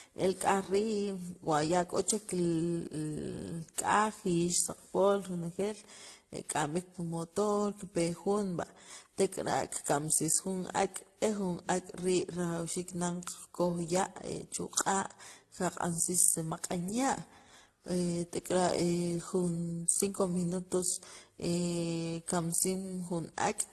el k'aj rii' wa ya k'o chek li k'aj y saqpol renejeel kik'am b'iik pi motor kipe jun va tek'ara' kikamsis jun ak' e jun ak' rii' rajwxiik nan qakoj ya' chu'q'a' qaq'ansis maq'an ya' tek'ara' cinco minutos kamsim jun ak'